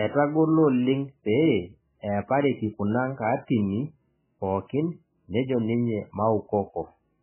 Etang'olo oleng' pee epareki kuna nkaatini pookin nejo ninye Maukoko